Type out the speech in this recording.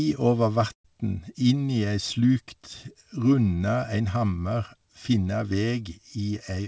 over vatn, inn i ei slukt, runda ein hammar, finna veg i ei